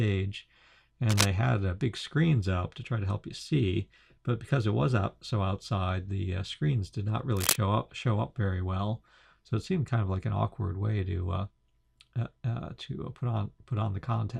stage, and they had uh, big screens up to try to help you see but because it was out so outside, the uh, screens did not really show up show up very well. So it seemed kind of like an awkward way to uh, uh, uh to uh, put on put on the contest.